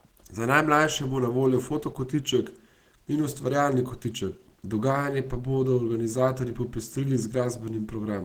Za najmlajše bo na voljo fotokotiček in ustvarjalni kotiček, dogajanje pa bodo organizatorji popestrili z glasbenim programom.